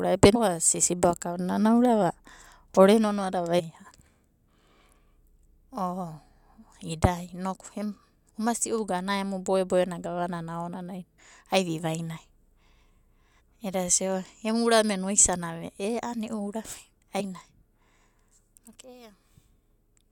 ourava be aba'oava sisibakao da akava nana aurava ore nonoada vaisa a'ana. O idai inoku oma si'ouga ana emu boeboena gavanana aonanai ai vivainai. Eda sia oe emu uramena oisanava e? Ea a'ana e'u urame na, inoku ea